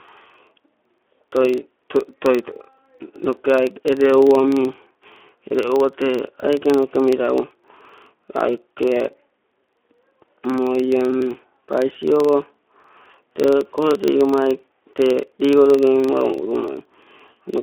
noke ee aike ereu omi, ereu ogo tee aike noke meragu aike moi omi, paisi ogo tee aike meragu, ee nko